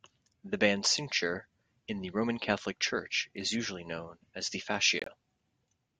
The band cincture in the Roman Catholic Church is usually known as the "fascia".